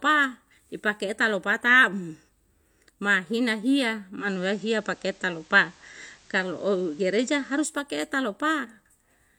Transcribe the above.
ipake'e talopa taam mahina hiya manu wai hia pake talo pa kalu o gereja harus pake'e talopa